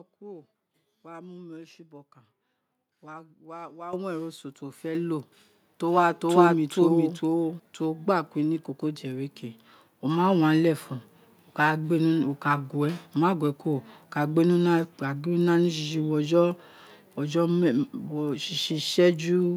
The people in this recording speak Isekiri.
kuro gba gbe si ubo okan wa wan eroso ti wo feloti ti owato omi ti owo gba ni luo ikokodie we ke wo ma wan lefun wo ka gue wo ma gue kuro, wo ka gbe ni una we ni sisi ughojo, sisi uṣẹju.